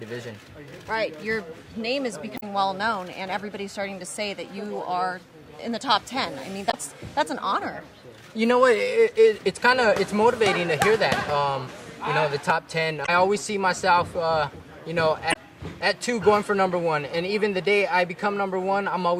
division. Right, your name is becoming well known, and everybody's starting to say that you are – in the top 10. I mean, that's that's an honor. You know what? It, it, it's kind of it's motivating to hear that. Um, you know, the top 10. I always see myself, uh, you know, at two going for number one, and even the day I become number one, I'm always